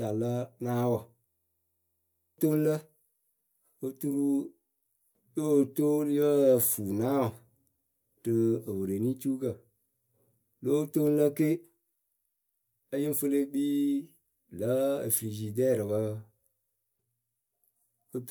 sa la naawǝ toŋ lǝ oturu yóo too yǝ́ǝ fuu naawɔ rɨ epwerenicuukǝ lóo toŋ lǝ ke.,ǝ yɨ ŋ fɨ le kpii lǝ̌ǝ efɨrizidɛɛrɨpǝ